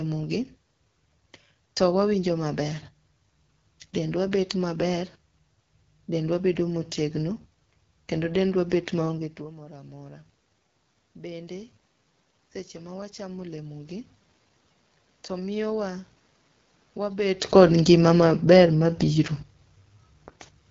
olemogi to wawinjo maber. Dendwa bet maber, dendwa bet motegno kendo dendwa bet maonge tuo moro amora. Bende seche mawachamo olemogi to miyo wabet kod ngima maber mabiro.